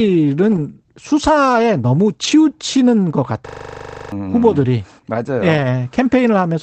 사실은 수사에 너무 치우치는 것 같아요. 음, 음, 후보들이 맞아요. 예, 캠페인을 하면서